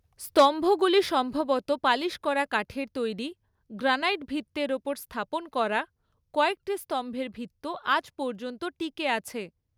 স্তম্ভগুলি সম্ভবত পালিশ করা কাঠের তৈরি, গ্রানাইট ভিত্তের ওপর স্থাপন করা; কয়েকটি স্তম্ভের ভিত্ত আজ পর্যন্ত টিকে আছে।